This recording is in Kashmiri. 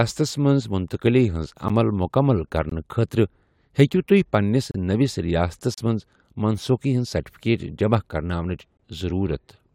رِیاستس منٛز مُنتقِلی ہِنٛز عمل مُکمل کرنہٕ خٲطرٕ ہیٚکیو تۄہہِ پنٛنِس نٔوِس رِیاستَس منٛز منسوٗخی ہِنٛز سٔرٹِفِکیٹ جمع کرناونٕچ ضٔروٗرت